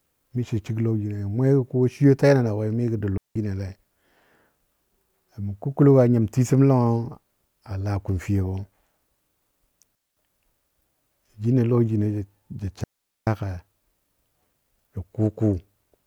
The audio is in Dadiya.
miso səg lɔjinɔle mwego ko swiyo tena na we migə. dou lɔjinle kaman kukulogɔ a nyim titəm lɔngɔ a laa kumfiyogɔ. Jino lɔ jino ja saka